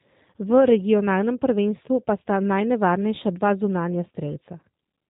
V regionalnem prvenstvu pa sta najnevarnejša dva zunanja strelca.